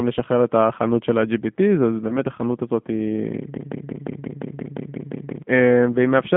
לשחרר את החנות של ה-GPTs, אז באמת החנות הזאת היא, um, והיא מאפשרת